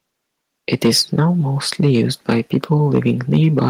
It is now mostly used by people living nearby